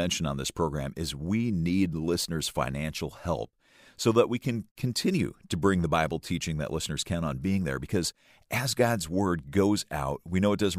mention on this program is we need listeners' financial help so that we can continue to bring the Bible teaching that listeners count on being there. Because as God's Word goes out, we know it doesn't